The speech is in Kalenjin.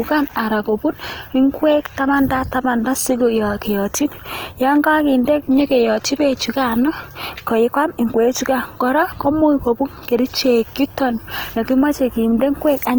anan kobun ingwek tabanda sinyo keyotiin, yon kakinde pekoyotin beek chukano koi kwaam ingwek chukai. Kora komuch kerichek yuton yekimeche kende ingwek